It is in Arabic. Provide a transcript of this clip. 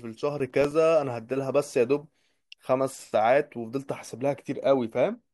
في الشهر كذا انا هديلها بس يا دوب خمس ساعات وفضلت احسب لها كتير قوي فاهم